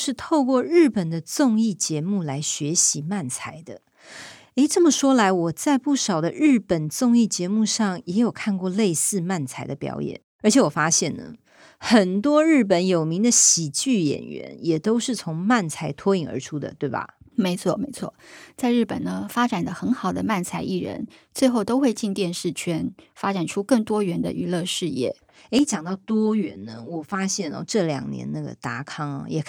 是透过日本的综艺节目来学习慢踩的。诶，这么说来，我在不少的日本综艺节目上也有看过类似慢才的表演，而且我发现呢。很多日本有名的喜剧演员也都是从漫才脱颖而出的，对吧？没错，没错，在日本呢，发展的很好的漫才艺人，最后都会进电视圈，发展出更多元的娱乐事业。诶，讲到多元呢，我发现哦，这两年那个达康也